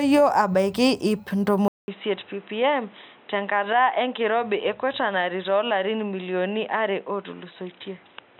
abaiki iip ontomi isiet ppm tenkata enkirobi e Quaternary toolarin milionini are ootulusoitie.